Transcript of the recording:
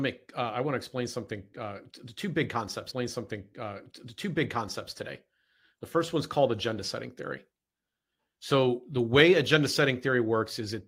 make uh, I want to explain something. Uh, t- two big concepts today. The first one's called agenda setting theory. So the way agenda setting theory works is it